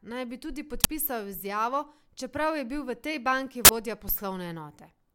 naj bi tudi podpisal izjavo, čeprav je bil v tej banki vodja poslovne enote.